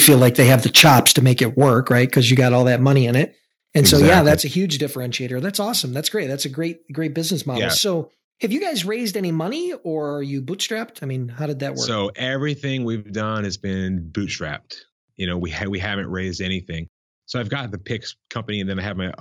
feel like they have the chops to make it work, right? Because you got all that money in it. And exactly. so, yeah, that's a huge differentiator. That's awesome. That's great. That's a great, great business model. Yeah. So, have you guys raised any money or are you bootstrapped? I mean, how did that work? So, everything we've done has been bootstrapped. You know, we, ha- we haven't raised anything. So, I've got the PIX company, and then I have my